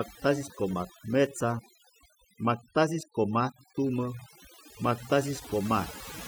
majktasis ko majk metza majktasis ko majk tumä majktasis ko majk